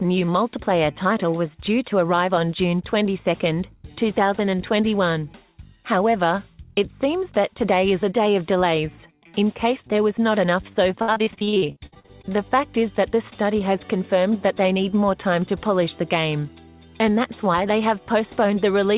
new multiplayer title was due to arrive on June 22, 2021. However, it seems that today is a day of delays, in case there was not enough so far this year. The fact is that the study has confirmed that they need more time to polish the game. And that's why they have postponed the release